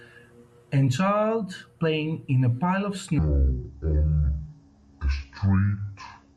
An child playing in a pile of snow on a street